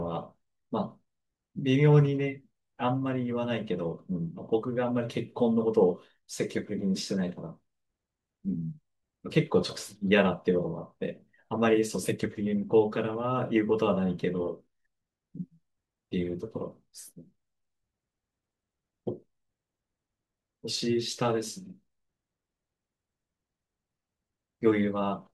のは、まあ微妙にね、あんまり言わないけど、うんまあ僕があんまり結婚のことを積極的にしてないから、うん結構直接嫌だっていうこともあって、あんまりそう積極的に向こうからは言うことはないけどっていうところですね。お年下ですね。余裕は、